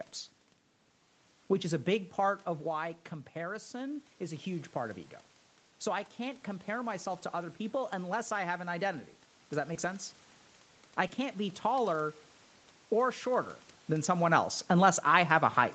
which is a big part of why comparison is a huge part of ego. So I can't compare myself to other people unless I have an identity. Does that make sense? I can't be taller or shorter than someone else unless I have a height.